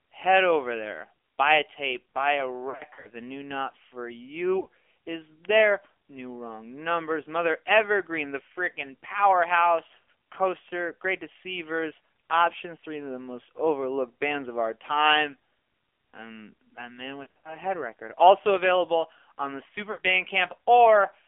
Head over there, buy a tape, buy a record. The new Not For You is there. New Wrong Numbers, Mother Evergreen, the freaking powerhouse, Coaster, Great Deceivers, Options, three of the most overlooked bands of our time. And um, that man without a head record. Also available on the Sooper Bandcamp or